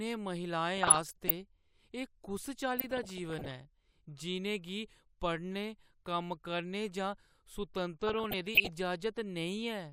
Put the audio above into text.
उ'नें महिलाएं आस्तै एह् कुस चाल्ली दा जीवन ऐ जिʼनें गी पढ़ने, कम्म करने जां सुतंतर होने दी इजाज़त नेईं ऐ?